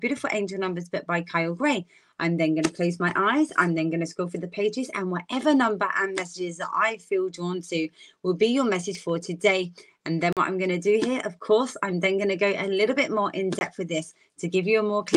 beautiful angel numbers, but by Kyle Gray. I'm then going to close my eyes. I'm then going to scroll through the pages, and whatever number and messages that I feel drawn to will be your message for today. And then what I'm going to do here, of course, I'm then going to go a little bit more in depth with this to give you a more clear